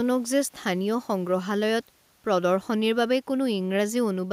যে স্থানীয় সংগ্ৰহালয়ত প্ৰদৰ্শনীৰ বাবে কোনো ইংৰাজী